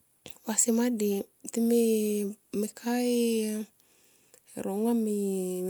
vasimadi time kae e ronga me